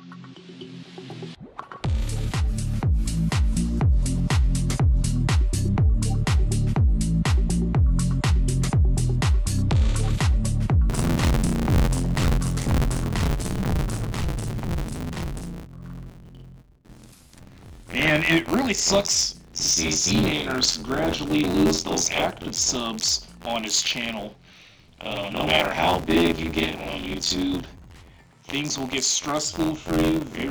Man, it really sucks to see SeaNanners gradually lose those active subs on his channel. Uh, no matter how big you get on YouTube, things will get stressful for you, very,